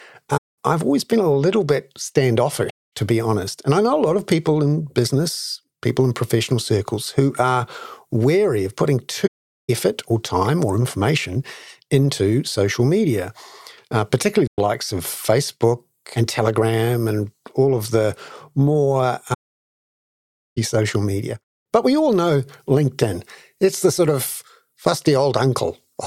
Uh, I've always been a little bit standoffish, to be honest. And I know a lot of people in business, people in professional circles who are wary of putting too effort or time or information into social media, uh, particularly likes of Facebook, and Telegram and all of the more social media. But we all know LinkedIn. It's the sort of fusty old uncle